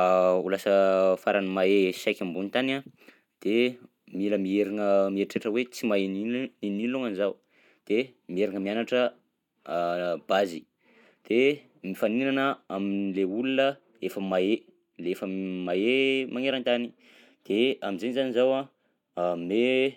ho lasa faran'ny mahay échec ambony tany a de mila miherigna mieritreritra hoe tsy mahay n'ino ino ino longany izaho de miherigna mianatra base de mifanina am'le olona efa mahay le efa mahay magneran-tany de am'zainy zany zaho a me-